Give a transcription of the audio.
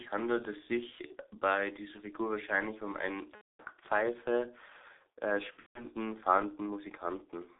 handelte es sich bei dieser Figur wahrscheinlich um einen Sackpfeife spielenden, fahrenden Musikanten.